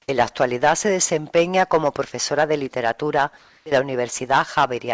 En la actualidad se desempeña como profesora de literatura de la Universidad Javeriana.